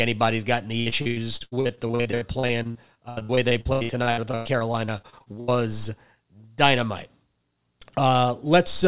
anybody's got any issues with the way they're playing. Uh, the way they played tonight, I thought Carolina was dynamite. Uh, let's